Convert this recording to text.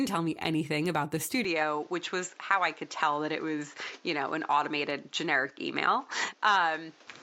tell me anything about the studio, which was how I could tell that it was, you know, an automated generic email. Um,